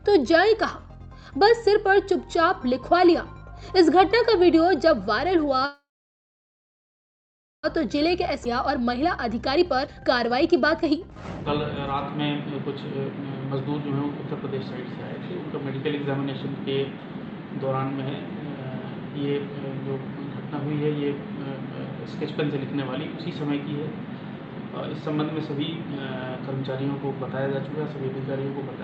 तो जाएं कहा बस सिर पर चुपचाप लिखवा लिया इस घटना का वीडियो जब वायरल हुआ तो जिले के एसपी लिया और महिला अधिकारी पर कार्रवाई की बात कही कल रात में कुछ मजदूर जो है उत्तर प्रदेश साइड से आए थे उनका मेडिकल एग्जामिनेशन के दौरान में ये जो घटना हुई है ये स्केच पेन से लिखने वाली उसी समय की है इस संबंध में सभी कर्मचारियों को बताया जा चुका है सभी अधिकारियों को बताया